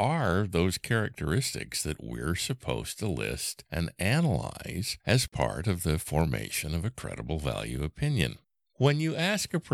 are those characteristics that we're supposed to list and analyze as part of the formation of a credible value opinion? When you ask